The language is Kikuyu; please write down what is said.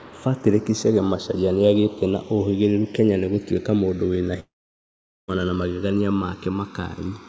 Patrick Chage Macharia nĩagĩte na ũhĩgĩrĩru Kenya nĩ gũtuĩka mũndu wĩna kumana na magegania make makari